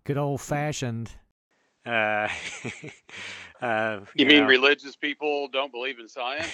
good old fashioned uh, uh, you, you, mean know. religious people don't believe in science?